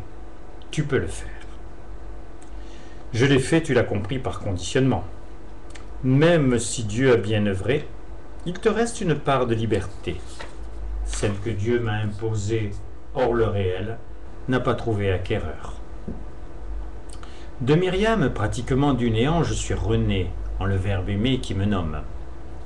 tu peux le faire. Je l'ai fait, tu l'as compris, par conditionnement. Même si Dieu a bien œuvré, il te reste une part de liberté. Celle que Dieu m'a imposée hors le réel n'a pas trouvé acquéreur. De Myriam, pratiquement du néant, je suis rené en le Verbe aimé qui me nomme.